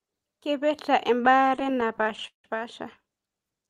Keipirta embare napashpasha.